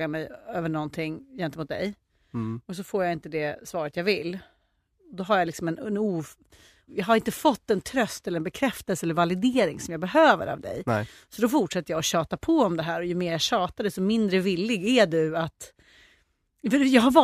mig över någonting gentemot dig mm. och så får jag inte det svaret jag vill. Då har jag liksom en, en of... Jag har inte fått en tröst eller en bekräftelse eller validering som jag behöver av dig. Nej. Så då fortsätter jag att tjata på om det här och ju mer jag tjatar desto mindre villig är du att jag har